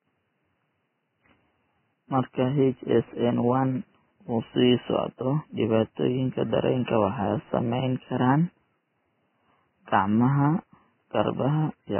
Marka HSN1 uu sii socdo, dhibaatooyinka dareenka waxay saameyn karaan gacmaha, gacmaha, garbaha, iyo